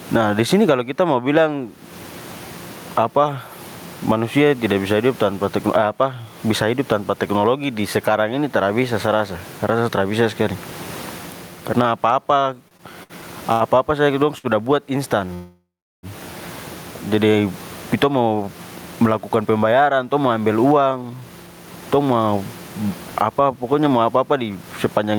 Nah disini kalo kita mo bilang apa, manusia yang tidak bisa hidup tanpa apa bisa hidup tanpa teknologi di sekarang ini, tra bisa sa rasa! Sa rasa tra bisa skali! Karna apa-apa, apa-apa saja ketong sudah buat instan. Jadi, kitong mo melakukan pembayaran, tong mo ambil uang, tong mau apa, pokoknya mo apa-apa di sepanjang